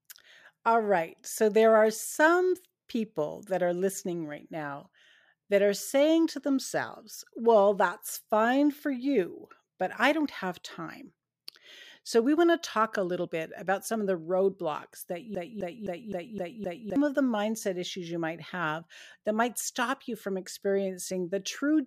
All right, so there are some people that are listening right now that are saying to themselves, well, that's fine for you, but I don't have time. So, we want to talk a little bit about some of the roadblocks that you some of the mindset issues you might have that might stop you from experiencing the true